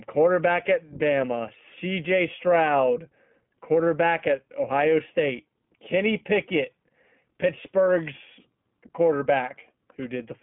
quarterback at Bama, CJ Stroud, quarterback at Ohio State, Kenny Pickett, Pittsburgh's quarterback who did the